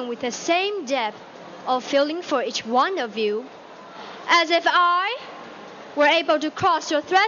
with the same depth of feeling for each one of you, as if I were able to cross your